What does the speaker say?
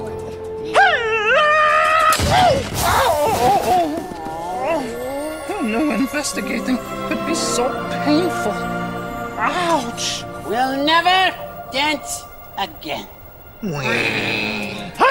Who investigating could be so painful? Ouch! We'll never dance again. I